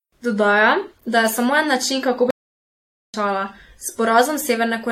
Dodaja, da je samo en način, kako končala: "S porazom Severne